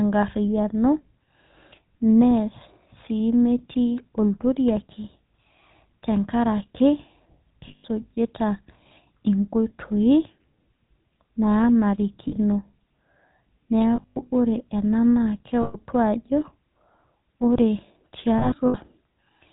tenkariyano neas sii metii olturiaki tenkaraki kesujita inkoitoi naanariko, neaku ore ena naa keutu ajo ore tiatua